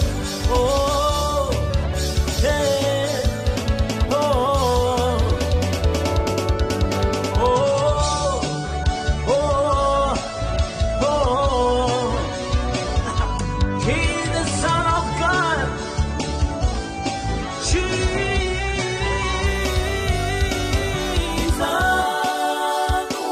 He, the Son of God. Emmanuel.